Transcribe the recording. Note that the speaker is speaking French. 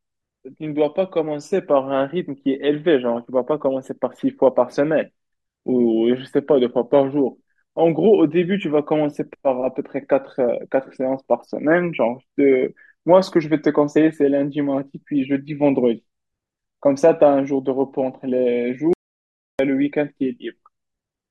tu ne dois pas commencer par un rythme qui est élevé, genre, tu ne dois pas commencer par six fois par semaine ou, je sais pas, deux fois par jour. En gros, au début, tu vas commencer par à peu près quatre, euh, quatre séances par semaine. Genre, je te- moi, ce que je vais te conseiller, c'est lundi, mardi, puis jeudi, vendredi. Comme ça, tu as un jour de repos entre les jours as le week-end qui est libre.